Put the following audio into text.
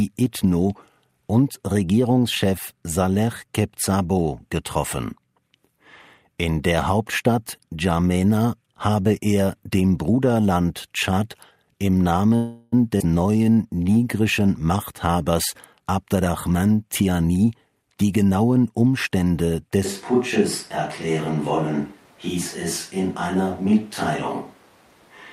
Itno und Regierungschef Saleh Kebzabo getroffen. In der Hauptstadt Djamena habe er dem Bruderland Tschad im Namen des neuen nigrischen Machthabers Abderrahman Tiani die genauen Umstände des Putsches erklären wollen, hieß es in einer Mitteilung.